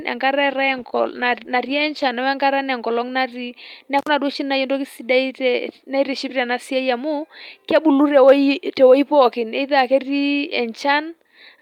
enkata ake eetae enchan we nkata naa enkolong' natii. neeku ina duo oshi etoki sidai te, naitiship tena siai amu kebulu tewueji pookin either ketii enchan